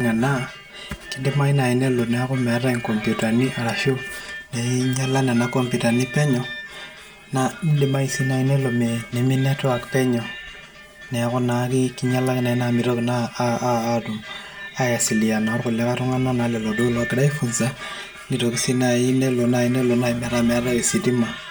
naa kidimayu naaji nelo neeku meetae nkompitani ashu enyiala Nena nkompitani penyo naidimayu sii nimin network penyo neeku kinyialaki naa amu mitoki naa aiwasiliana oltung'ani logira aifunza nelo naaji metaa meetae sitima naa